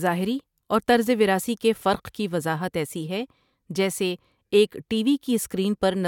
طرزظاہری اور طرزوراثی کے فرق کی وضاحت ایسی ہے کہ جیسے ایک ٹی وی کی اسکرین پر